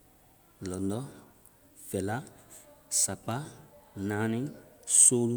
Lɔ̀ndɔ́. Fɛ́la. Sakpa. Naani. Soolu.